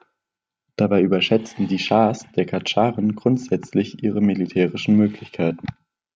Dabei überschätzten die Schahs der Kadscharen grundsätzlich ihre militärischen Möglichkeiten.